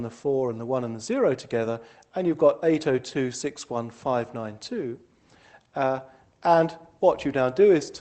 the 4, and the 1 and the 0 together, and you've got 80261592. Uh, and what you now do is